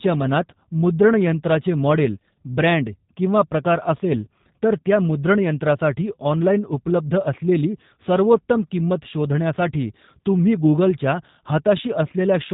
मनात मुद्रणयंत्राचे model, brand किंवा प्रकार असेल, तर त्या मुद्रणयंत्रासाठी ऑनलाइन उपलब्ध असलेली सर्वोत्तम किंमत शोधण्यासाठी तुम्ही गुगलच्या, हाताशी असलेल्या